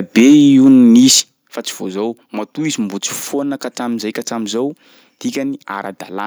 be io no nisy fa tsy vao zao, matoa izy mbô tsy foana ka hatram'zay ka hatram'zao dikany ara-dalàna